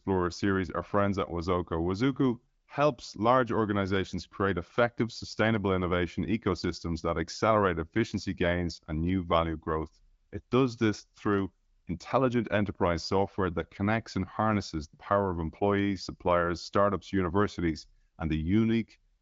Explorer series, our friends at Wazoku. Wazoku helps large organizations create effective, sustainable innovation ecosystems that accelerate efficiency gains and new value growth. It does this through intelligent enterprise software that connects and harnesses the power of employees, suppliers, startups, universities, and the unique